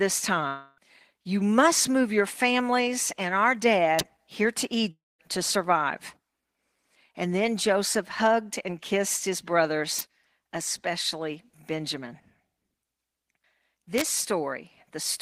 this time. You must move your families and our dad here to Egypt to survive. And then Joseph hugged and kissed his brothers, especially Benjamin. This story, the